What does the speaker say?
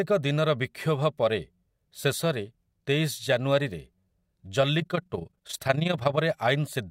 ଦିନର ବିକ୍ଷୋଭ ପରେ, ଶେଷରେ, ତେଇଶ ଜାନୁଆରୀରେ 'ଜଲ୍ଲିକଟ୍ଟୁ' ସ୍ଥାନୀୟ ଭାବରେ ଆଇନସିଦ୍ଧ